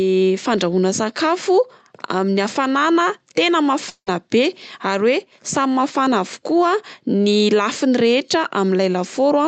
fandrahoana sakafo amin'ny hafanana tena mafana be ary oe samy mafana avokoa ny lafiny rehetra amin'ilay lafaoro